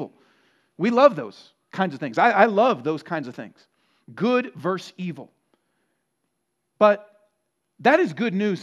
We love those kinds of things. I, I love those kinds of things. Good versus evil. But that is good news